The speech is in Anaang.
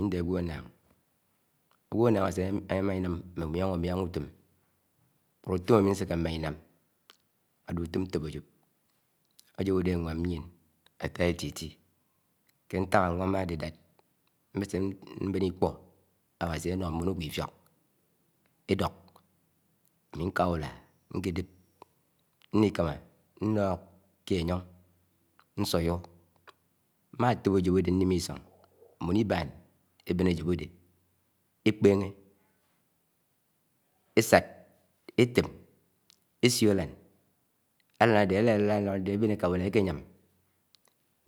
ńde̱ ágwo̱ ańnáṉg, ógwo̱ ánna̱ng ase ámá iṉam mme umian- umien uto̱m, u̱to̱m ami ńse̱ke mmá inám áde uto̱m nto̱p ajo̱p, Ajo̱p áde ánám mmien ótá eṯi- e̱ti, nke̱ ntak awama ade ke mmese mben, íkpo̱r áwási anóho̱ mbo̱n agwo̱ ifiok edio̱k ami ṉká úyúa ńkedép nnikama nlo̱k ke éyo̱ng nsuyo̱ mmátop ajo̱p áde̱ nnim ke iso̱ng mmón ibáṉ ajo̱p ade ekpehe, esád, etem, esio̱ alaṉ, Álan áde élá elád alán áde ebéṉ ẽká urua ekéya̱m